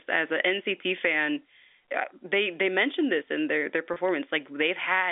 as an NCT fan. Uh, they they mentioned this in their their performance. Like they've had